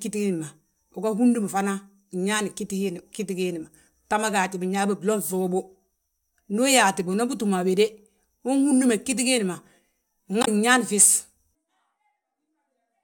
ggíti giindi ma, uga húdum fana. Nñaani ggíti giindi ma, bta gaaj binyaabi glo ŧuubu, ndu yaatibi unanbi túm a wéde. Unhúdume ggíti giindi ma, nŋati gñaani fis.